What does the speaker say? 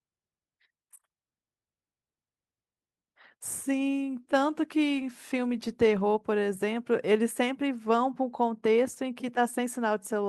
Sim, tanto que em filme de terror, por exemplo, eles sempre vão para um contexto em que tá sem sinal de